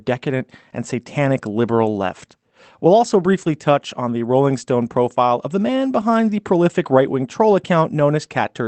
decadent and satanic liberal left. We'll also briefly touch on the Rolling Stone profile of the man behind the prolific right wing troll account known as Cat Turd